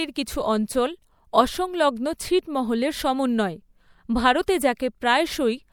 কিছু অঞ্চল অসংলগ্ন ছিটমহলের সমন্বয়, ভারতে যাকে প্রায়শই